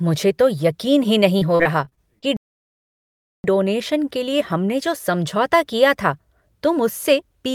मुझे तो यकीन ही नहीं हो रहा कि डोनेशन के लिए हमने जो समझौता किया था, तुम उससे